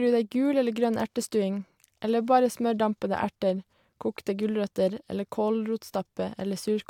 du deg gul eller grønn ertestuing - eller bare smørdampede erter, kokte gulrøtter eller kålrotstappe eller surkål?